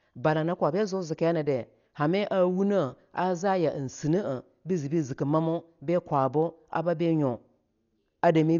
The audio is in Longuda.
bala na kwabya zu zikiyanidi hami a wune a zaya sineh bii ze bi ze bi ziki mamu bi kwabu a babe nyo a dami